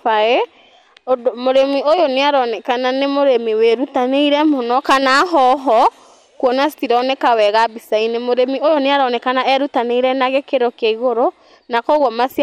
mũrĩmi ũyũ nĩ aronekana nĩ mũrĩmi wĩrutanĩirie mũno kana hoho kuona citironeka wega mbica-inĩ mũrĩmi ũyũ nĩ aronekana erutanĩirie na gĩkĩro kĩa igũrũ na kwoguo maciaro